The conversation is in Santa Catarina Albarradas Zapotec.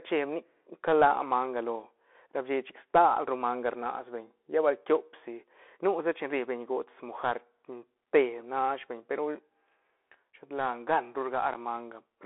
cheeb nic ca la manga lo ra bchech chic stal ru manga rnas beñ lla bal tiop si nu sa chin ri beñ gots mojar te nash beñ pe ru shilo la ngan ru rga ra manga